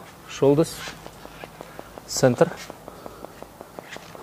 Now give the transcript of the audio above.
Shoulders. center